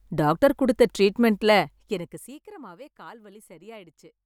Doctor கொடுத்த டிரீட்மெண்ட்ல எனக்கு சீக்கிரமாகவே கால் வலி சரியாயிடுச்சு.